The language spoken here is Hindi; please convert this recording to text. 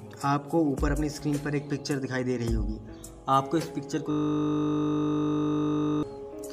आपको ऊपर अपनी स्क्रीन पर एक पिक्चर दिखाई दे रही होगी आपको इस पिक्चर को